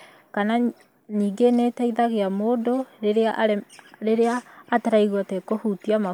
kana ningĩ nĩ ĩteithagia mũndũ rĩrĩa rĩrĩa ataraigua ta ekũhutia